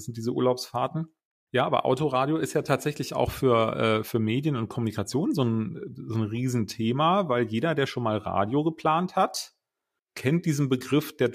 sind diese Urlaubsfahrten. Ja, aber Autoradio ist ja tatsächlich auch für, äh, für Medien und Kommunikation so ein, so ein Riesenthema, weil jeder, der schon mal Radio geplant hat, kennt diesen Begriff der